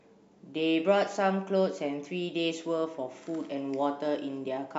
they brought some clothes and three days' worth of food and water in their